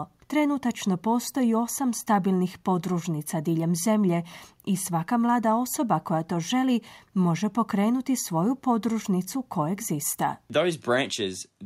Trenutačno postoji osam stabilnih podružnica diljem zemlje i svaka mlada osoba koja to želi može pokrenuti svoju podružnicu koegzista. Those branches,